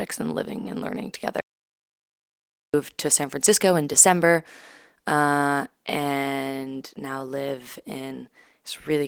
and living and learning together. moved to San Francisco in December, uh, and now live in this really